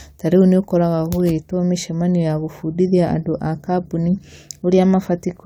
Ta rĩu nĩ ũkoraga gũgĩtwo mĩcemanio ya gũbundithia andũ a kambuni ũrĩa mabati